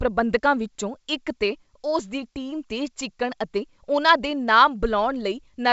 ਪ੍ਰਬੰਧਕਾਂ ਵਿੱਚੋਂ ਇੱਕ 'ਤੇ ਉਸ ਦੀ ਟੀਮ 'ਤੇ ਚੀਕਣ ਅਤੇ ਉਨ੍ਹਾਂ ਦੇ ਨਾਮ ਬੁਲਾਉਣ ਲਈ